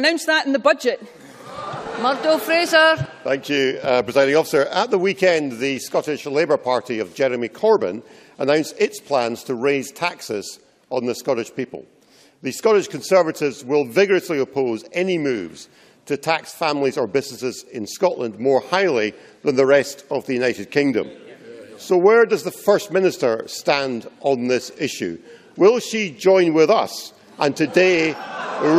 announce that in the budget. Murdo Fraser. Thank you, uh, Presiding Officer. At the weekend, the Scottish Labour Party of Jeremy Corbyn announced its plans to raise taxes on the Scottish people. The Scottish Conservatives will vigorously oppose any moves to tax families or businesses in Scotland more highly than the rest of the United Kingdom. So where does the First Minister stand on this issue? Will she join with us and today